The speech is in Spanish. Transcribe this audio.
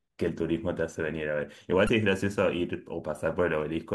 que el turismo te hace venir a ver. Igual sí es gracioso ir o pasar por el obelisco